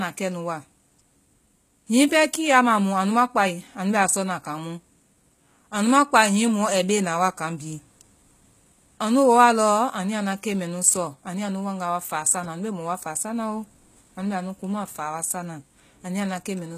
kɛnu wa hihi pɛɛ kiyaa ma mu, anu ma kpai, anu bɛ a sɔna kan mu, anu ma kpa hihi mɔ ai bee na wa kan bihi, anu woa lɔɔ anu yaha nua ken mɛnu sɔ, anu ya nu wanga wa faasa na, anu ya nu wanga wa faasa na o, anu bee mɔ anu kunme, faa wa sana, anuya nua ya nua ken meɛnu